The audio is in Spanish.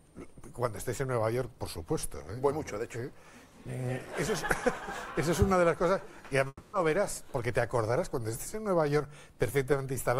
cuando estés en Nueva York, por supuesto. ¿eh? Voy mucho, de hecho. Eh, eso es, una de las cosas. Y además lo verás, porque te acordarás cuando estés en Nueva York perfectamente instalado.